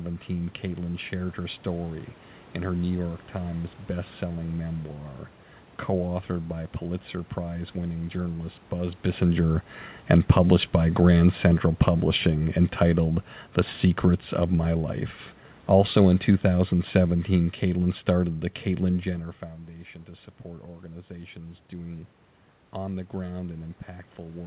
Caitlyn shared her story in her New York Times best-selling memoir, co-authored by Pulitzer Prize-winning journalist Buzz Bissinger and published by Grand Central Publishing, entitled The Secrets of My Life. Also in 2017, Caitlyn started the Caitlyn Jenner Foundation to support organizations doing on the ground and impactful